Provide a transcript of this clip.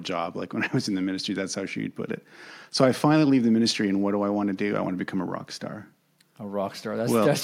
job. Like when I was in the ministry, that's how she'd put it. So I finally leave the ministry, and what do I want to do? I want to become a rock star. A rock star. That's well, that's